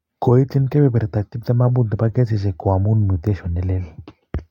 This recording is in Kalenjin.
Koityin kepeperta 25% ne po kesisiek ko amu mutation nelel.